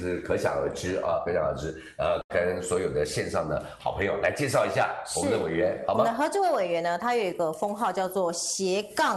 是可想而知啊，可想而知。呃，跟所有的线上的好朋友来介绍一下我们的委员好吗？和这位委员呢，他有一个封号叫做斜杠